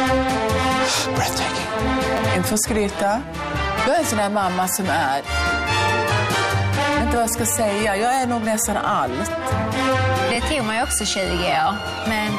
Breathtaking. Inte för att skryta. Jag är en sån där mamma som är... Jag vet inte vad jag ska säga. Jag är nog nästan allt. Det tog mig också 20 år, men